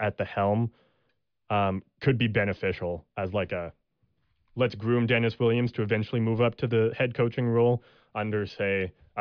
at the helm um, could be beneficial as like a let's groom Dennis Williams to eventually move up to the head coaching role under, say, a